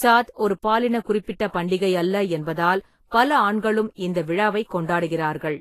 சாத் ஒரு பாலின குறிப்பிட்ட பண்டிகை அல்ல என்பதால் பல ஆண்களும் இந்த விழாவைக் கொண்டாடுகிறார்கள்.